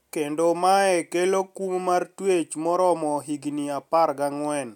Kendo mae kelo kum mar twech moromo higni apar gang`en